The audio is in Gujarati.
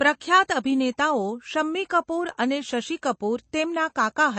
પ્રખ્યાત અભિનેતાઓ શમ્મી કપૂર અને શશિ કપૂર તેમના કાકા